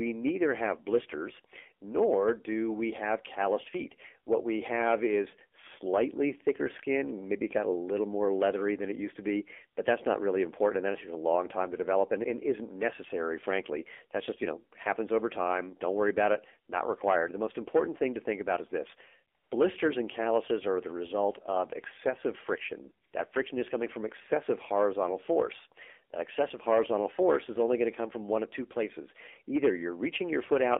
we neither have blisters nor do we have calloused feet. What we have is slightly thicker skin, maybe got a little more leathery than it used to be, but that's not really important. And that takes a long time to develop and, and isn't necessary, frankly. That's just, you know, happens over time. Don't worry about it. Not required. The most important thing to think about is this. Blisters and calluses are the result of excessive friction. That friction is coming from excessive horizontal force. That excessive horizontal force is only going to come from one of two places. Either you're reaching your foot out